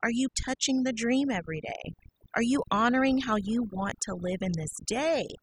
Are you touching the dream every day? Are you honoring how you want to live in this day?